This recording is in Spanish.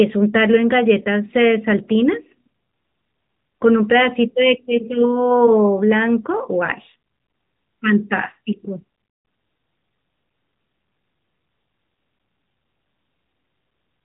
es untarlo en galletas eh, saltinas con un pedacito de queso blanco. Guay. Fantástico.